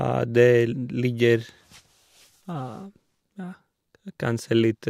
Det ligger, ja, kanskje litt